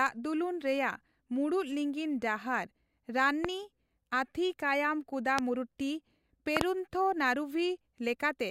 ᱫᱟᱜᱫᱩᱞᱩᱱ ᱨᱮᱭᱟᱜ ᱢᱩᱲᱩᱫ ᱞᱤᱸᱜᱤᱱ ᱰᱟᱦᱟᱨ ᱨᱟᱱᱱᱤᱼ ᱟᱛᱷᱤᱠᱟᱭᱟᱢᱼᱠᱩᱫᱟᱢᱩᱨᱩᱴᱴᱤᱼ ᱯᱮᱨᱩᱱᱛᱷᱚᱱᱟᱨᱩᱵᱷᱤ ᱞᱮᱠᱟᱛᱮ